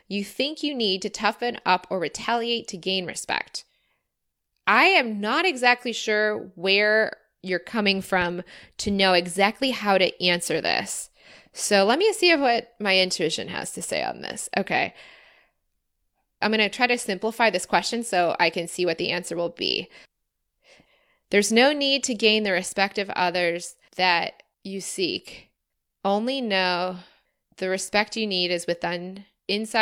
you think you need to toughen up or retaliate to gain respect. I am not exactly sure where you're coming from to know exactly how to answer this. So let me see what my intuition has to say on this. Okay. I'm going to try to simplify this question so I can see what the answer will be. There's no need to gain the respect of others that you seek. Only know the respect you need is within inside